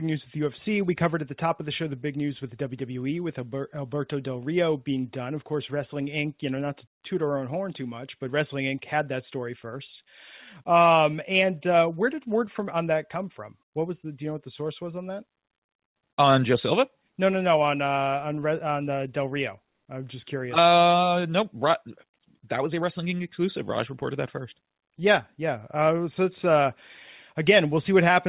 news with UFC. We covered at the top of the show the big news with the WWE, with Alberto Del Rio being done. Of course, Wrestling Inc., you know, not to toot our own horn too much, but Wrestling Inc. had that story first. Um, and uh, where did word from on that come from? What was the, do you know what the source was on that? On Joe Silva? No, no, no, on, uh, on, on uh, Del Rio. I'm just curious. Uh, nope. Ra- that was a Wrestling Inc. exclusive. Raj reported that first. Yeah, yeah. Uh, so it's, uh, again, we'll see what happens